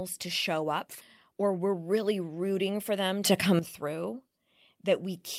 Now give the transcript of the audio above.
to show up for or we're really rooting for them to come through, that we keep